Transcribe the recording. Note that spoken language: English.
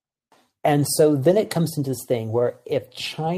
and so then it comes into this thing where if china